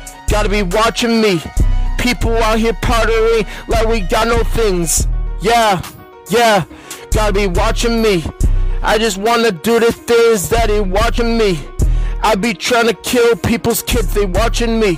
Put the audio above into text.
Gotta be watching me people out here partying like we got no things. Yeah, yeah, gotta be watching me. I just wanna do the things that ain't watching me. I be trying to kill people's kids, they watching me.